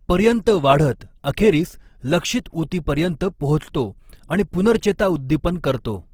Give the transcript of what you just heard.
पर्यंत वाढत अखेरीस लक्ष्यित ऊतीपर्यंत पोहोचतो आणि पुनर्चेताउद्दीपन करतो.